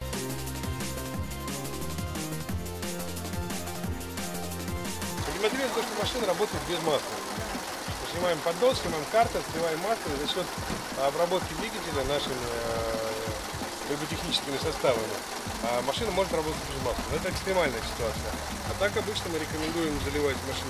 Проблематично то, что машина работает без масла. Мы снимаем поддон, снимаем карты, сливаем масло, и за счет а, обработки двигателя нашими либо э, составами. А машина может работать без масла. Но это экстремальная ситуация. А так обычно мы рекомендуем заливать машину